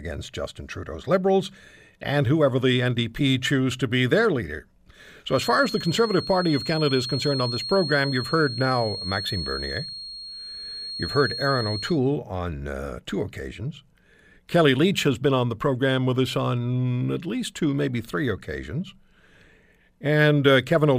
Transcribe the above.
against Justin Trudeau's Liberals and whoever the NDP choose to be their leader. So, as far as the Conservative Party of Canada is concerned on this program, you've heard now Maxime Bernier. You've heard Erin O'Toole on uh, two occasions. Kellie Leitch has been on the program with us on at least two, maybe three occasions. And uh, Kevin